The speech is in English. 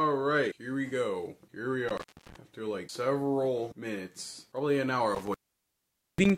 Alright, here we go. Here we After like several minutes, probably an hour